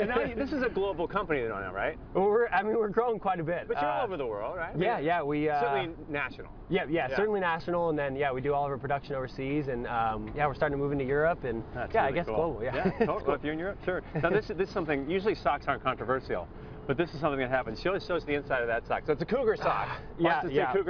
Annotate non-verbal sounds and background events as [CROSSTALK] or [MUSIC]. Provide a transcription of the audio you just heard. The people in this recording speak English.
and now you, this is a global company though now, right? Well, we're, I mean, we're growing quite a bit. But you're uh, all over the world, right? Yeah, yeah. we uh, Certainly national. Yeah, yeah, yeah, certainly national. And then, yeah, we do all of our production overseas. And um, yeah, we're starting to move into Europe and That's yeah, really I guess cool. global. Yeah, yeah [LAUGHS] totally. cool. If you're in Europe, sure. Now this, this is something, usually socks aren't controversial. But this is something that happens. Show always show us the inside of that sock. So it's a cougar sock. [SIGHS] yeah, it's yeah. a cougar